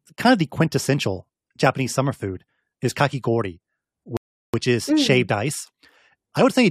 kind of the quintessential Japanese summer food is kakigori, which is mm. shaved ice. I would say